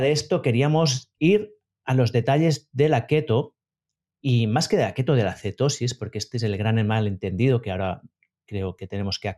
de esto, queríamos ir a los detalles de la keto y más que de la keto, de la cetosis, porque este es el gran malentendido que ahora creo que tenemos que